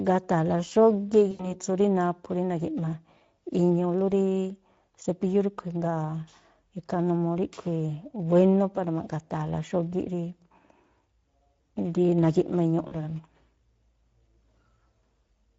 ma̱ꞌgata̱a̱la xógíꞌ ginitsu rí naphu rí nagi̱ꞌma iñulú rí sepíyú ríꞌkhui̱. Jngáa̱ ikhaa numuu ríꞌkhui̱ wénú para ma̱ꞌgata̱a̱la xógíꞌ rí rí nagi̱ꞌma iñuꞌlú rá mí.